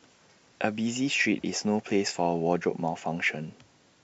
A busy street is no place for A wardrobe malfunction